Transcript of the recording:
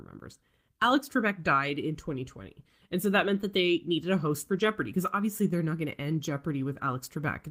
remembers Alex Trebek died in 2020. And so that meant that they needed a host for Jeopardy because obviously they're not going to end Jeopardy with Alex Trebek.